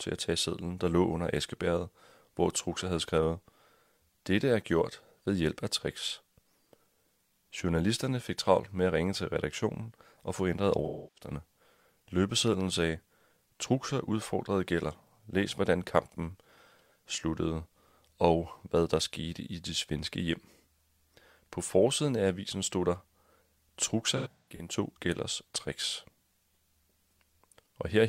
til at tage sedlen, der lå under askebæret, hvor Truxer havde skrevet, Dette er gjort ved hjælp af tricks. Journalisterne fik travlt med at ringe til redaktionen og få ændret overskrifterne – Løbesedlen sagde, Truxer udfordrede gælder. Læs hvordan kampen sluttede og hvad der skete i det svenske hjem. På forsiden af avisen stod der, Truxa gentog gælders tricks. Og her